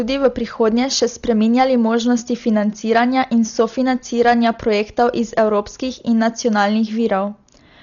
tudi v prihodnje še spremljali možnosti financiranja in sofinanciranja projektov iz evropskih in nacionalnih virov.